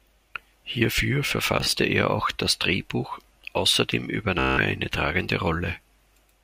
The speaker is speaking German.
Hierfür verfasste er auch das Drehbuch, außerdem übernahm er eine tragende Rolle.